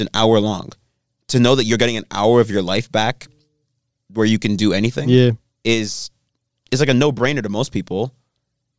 an hour long. To know that you're getting an hour of your life back where you can do anything yeah. is is like a no-brainer to most people